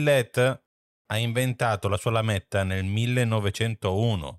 Gillette ha inventato la sua lametta nel 1901,